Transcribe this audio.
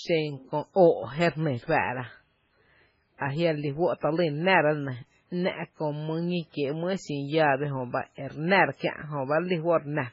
xen kö óó je re jný re fáá’ra, ajia’ re lí fó’ talý re nⱥrá la nɇ, ‘nⱥ’ kö mý ekiee’ kö mý ñí exin llave jö bá re lí fó’ renⱥ